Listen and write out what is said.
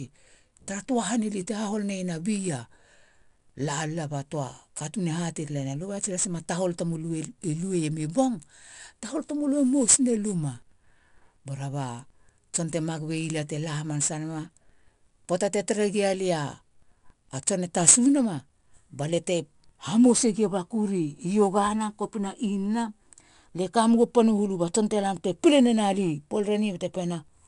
ili tara töa han te hahol nena a bia. Lalila ba töa katuun e hatei talenen. alöe atei sil haseiem a tahol tamölö i lueiema i bong? A tahol tamölö e mous nei luma. Bora ba tson te mak bei lia te la hamanasa nama. Pöata te taregia lia a tson e tasu nama, balia te hamosegi a bakur iogana kopina inana. Lie ka megu panu hulu. Ba tson te la nama bate pile nena lia i poler bate pena,